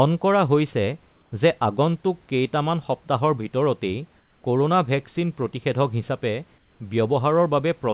মন কৰা হৈছে যে আগন্তুক কেইটামান সপ্তাহৰ ভিতৰতেই ক'ৰোনা ভেকচিন প্ৰতিষেধক হিচাপে ব্যৱহাৰৰ বাবে